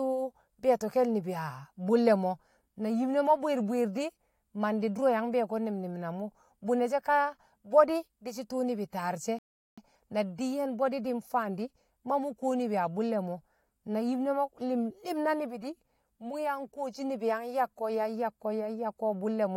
tṵṵ bi̱yoti̱ke̱l ni̱bi̱ a bṵlle̱ mo, na yim ne mo bwi̱r bwi̱r di̱ mandi̱ dṵro yang bi̱yoko nem- nem na mṵ bṵne̱ ka bwe̱di̱ di̱shi̱ tṵṵ ni̱bi̱ taar she̱, na di̱ye̱n bwe̱di̱ di̱ nFaan di̱ ma mṵ kuwo ni̱bi̱ a bṵlle̱ mo, na yim ne̱ mo li̱mli̱m na ni̱bi̱ mu yang koshi, nibi yang yakko, yang yakko a bṵlle̱